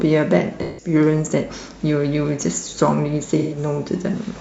they have bad experience that you will you will just strongly say no to them